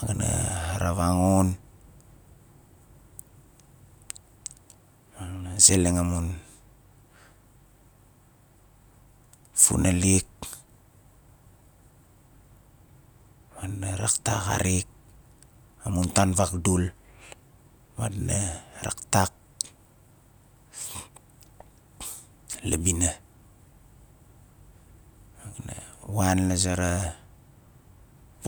ga na ravangun madina zeleng amun funalik madina raktak xarik amun tan vagdul madina raktak la bina ma ga na wan la zera